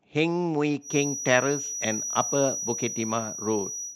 Heng Mui Keng Terrace and Upper Bukit Timah Road